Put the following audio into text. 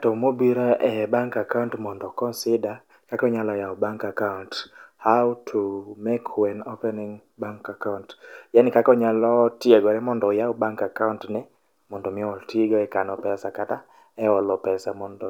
mobiro e bank account mondo o consider kakonyalo yawo bank account. How to make when opening bank account. Yani kakonyalo tiegore mondo oyaw bank account ni mondo mi otigo e kano pesa kata e olo pesa mondo